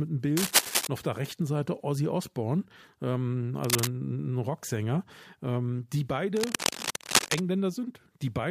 mit einem Bild und auf der rechten Seite Ozzy Osbourne, ähm, also ein Rocksänger. Ähm, die beide Engländer sind, die